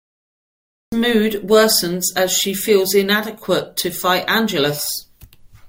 mood worsens as she feels inadequate to fight Angelus.